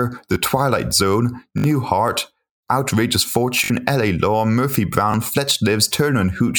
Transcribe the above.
The Twilight Zone, Newhart, Outrageous Fortune, LA Law, Murphy Brown, Fletch Lives, Turner and Hooch,